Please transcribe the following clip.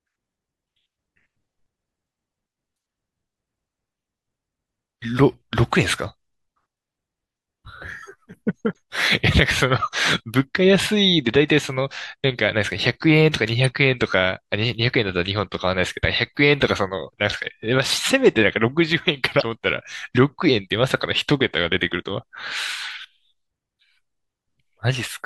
ろ、6円ですか え、なんかその、物価安いで大体その、なんか、なんですか、100円とか200円とか、あ、に200円だったら日本と変わらないですけど、100円とかその、なんですかね、えまあ、せめてなんか60円かなと思ったら、6円ってまさかの一桁が出てくるとは。マジっす